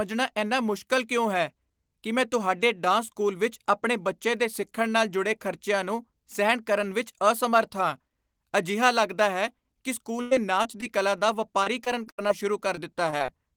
ਸਮਝਣਾ ਇੰਨਾ ਮੁਸ਼ਕਲ ਕਿਉਂ ਹੈ ਕੀ ਮੈਂ ਤੁਹਾਡੇ ਡਾਂਸ ਸਕੂਲ ਵਿੱਚ ਆਪਣੇ ਬੱਚੇ ਦੇ ਸਿੱਖਣ ਨਾਲ ਜੁੜੇ ਖ਼ਰਚਿਆਂ ਨੂੰ ਸਹਿਣ ਕਰਨ ਵਿੱਚ ਅਸਮਰੱਥ ਹਾਂ? ਅਜਿਹਾ ਲੱਗਦਾ ਹੈ ਕੀ ਸਕੂਲ ਨੇ ਨਾਚ ਦੀ ਕਲਾ ਦਾ ਵਪਾਰੀਕਰਨ ਕਰਨਾ ਸ਼ੁਰੂ ਕਰ ਦਿੱਤਾ ਹੈ